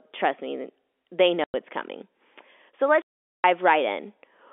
trust me, they know it's coming. So let's dive right in.